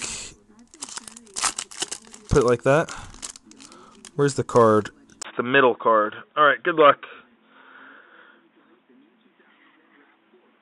Put it like that. Where's the card? It's the middle card. All right, good luck.